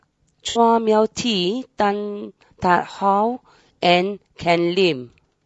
Chua Mia Tee Tan Tarn how and Ken Lim